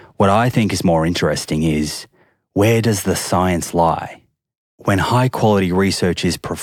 What I think is more interesting is where does the science lie? When high quality research is